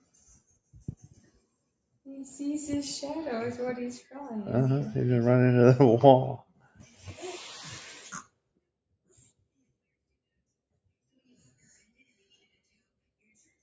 He sees his shadow is what he's drawing. Uh-huh. He's going to run into the wall.